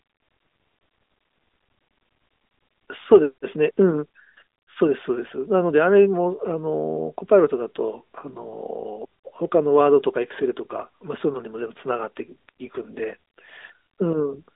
そうですね。うん。そうです、そうです。なので、あれも、あの、コパイロットだと、あの、他のワードとかエクセルとか、まあ、そういうのにも全部つながっていくんで、うん。